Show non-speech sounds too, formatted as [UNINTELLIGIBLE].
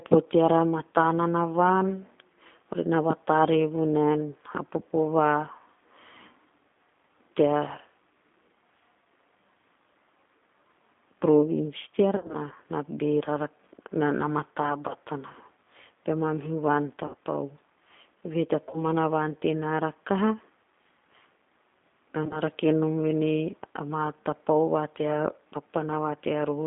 popo teara mataa nana vaan. ore [UNINTELLIGIBLE] na vatare vanaen a popo va tea'province'teara na- na beera ra [HESITATION] na mataa batana. Bea manihu vaan tapau. Eve he tea komana vaan tenaa rekaha. naa na rake nom vuen ei amaa tapau ve tea papana va tea